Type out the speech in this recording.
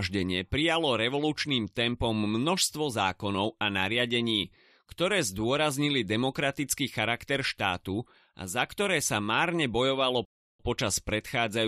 prijalo revolučným tempom množstvo zákonov a nariadení – ktoré zdôraznili demokratický charakter štátu a za ktoré sa márne bojovalo počas predchádzajúcich